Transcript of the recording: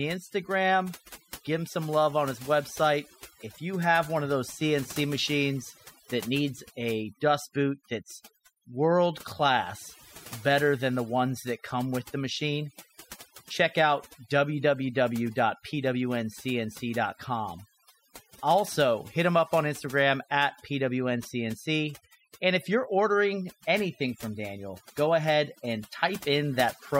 Instagram, give him some love on his website. If you have one of those CNC machines, that needs a dust boot that's world class, better than the ones that come with the machine, check out www.pwncnc.com. Also, hit them up on Instagram at pwncnc. And if you're ordering anything from Daniel, go ahead and type in that